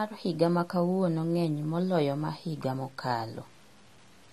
mar higa ma kawuono ng'eny moloyo ma higa mokalo.